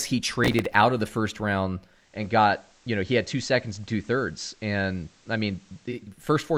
he traded out of the first round and got you know he had two seconds and two thirds and i mean the first four